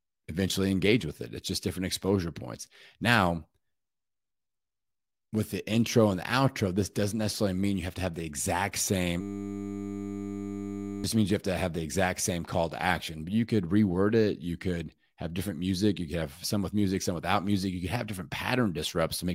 eventually engage with it. It's just different exposure points. Now, with the intro and the outro, this doesn't necessarily mean you have to have the exact same just means you have to have the exact same call to action. But you could reword it. You could have different music. You could have some with music, some without music. You could have different pattern disrupts to make